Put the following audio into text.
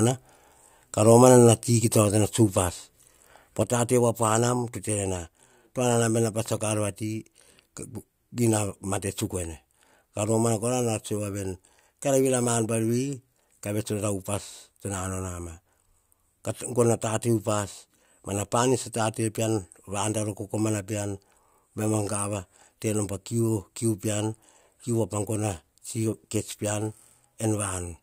ka nomoma tsa ti kita onoto na tso upas. Tate voa po anam to te ene na, a nanan ena pa tsiako a ar vati, ina mate tsuk ene. Kora nora tsoe voaveni, kara vira ma ar buar veri, ka vet nora upas to nanao noma. Gono a tate upas, mana panis a tate pean, vadar o kokomana na pean, boum a gava, tenom pa kiu kiu pean, kiu voa pa gono a kets en vanu,